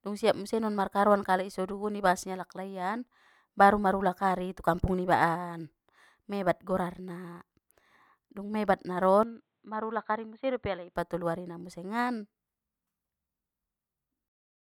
Dung siap muse naron markaroan kalai i sadun i bagas ni alaklai an, baru marulak ari tu kampung niba an, mebat golarna, dung mebat naron marulak ari muse alai i patoru arina musengan.